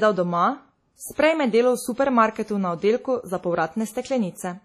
doma, sprejme delo v supermarketu na oddelku za povratne steklenice.